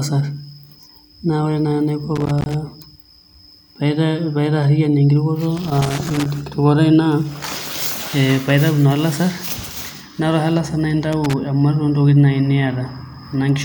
olassarr neeku ore naai enaiko paitaarriyian enkirukoto, ore tenkirukoto aai naa ee paitau naa olasarr ore oshi olasarr naa aintau ematua oo ntokitin naai niata enaa nkishu